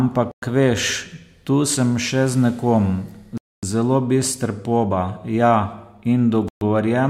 Ampak, veš, tu sem še z nekom, zelo bister poba, ja, in dogovorjena